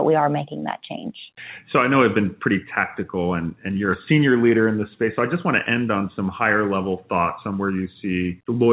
we are making that change. So I know I've been pretty tactical and, and you're a senior leader in this space. So I just want to end on some higher level thoughts on where you see the